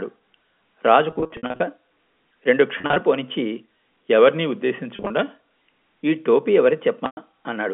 రాజు కూర్చున్నాక రెండు క్షణాలు పోనిచ్చి ఎవరిని ఉద్దేశించకుండా ఈ టోపీ ఎవరి చెప్పమా అన్నాడు